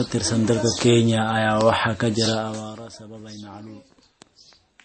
tirsan dalka Kenya ayaa waxaa ka jira abaaro sababay macaluul.